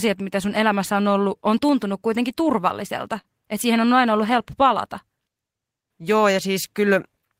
asiat, mitä sun elämässä on ollut, on tuntunut kuitenkin turvalliselta. Että siihen on aina ollut helppo palata. Joo, ja siis kyllä